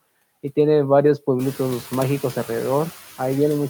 y tiene varios pueblitos mágicos alrededor. Ahí vienen